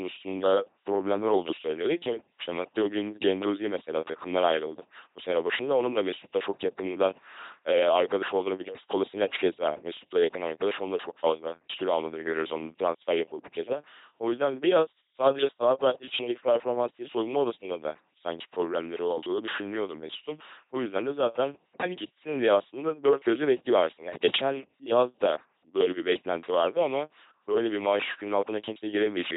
sonucunda problemler olduğu söyleniyordu ki işte Matteo Genduzi mesela takımdan ayrıldı. Bu sene başında onun da Mesut'la çok yakından e, arkadaş olduğunu biliyoruz. Kolasinac keza Mesut'la yakın arkadaş. Onun da çok fazla süre almadığını görüyoruz. Onun transfer yapıldı keza. O yüzden biraz sadece saha içindeki performans değil soyunma odasında da sanki problemleri olduğu düşünülüyordu Mesut'un. Bu yüzden de zaten hani gitsin diye aslında dört gözle bekliyor Arsenal. Yani geçen yaz da böyle bir beklenti vardı ama öyle bir maaş yükünün altına kimse giremeyeceği